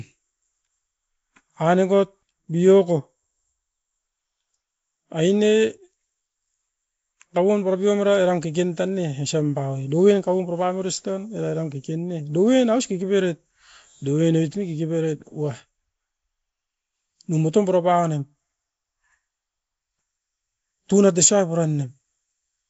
nanga nekot bioko. Aine tauam purapi amera eram kikin tan ne esambaui doian kabupera panioristan era orain keken ne doven ois kekepeiroit. Doven ois tunae kekeperoit pua, niumoton pura paunim tunat disoia puran nem